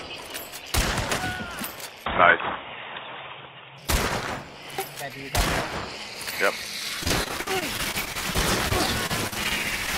Nice. Yep.